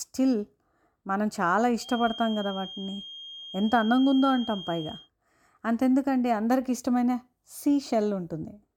still మనం చాలా ఇష్టపడతాం కదా వాటిని ఎంత అందంగా ఉందో అంటాం పైగా అంతెందుకండి అందరికి ఇష్టమైన సీ షెల్ ఉంటుంది